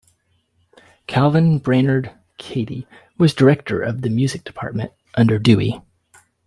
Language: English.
Calvin Brainerd Cady was director of the music department under Dewey.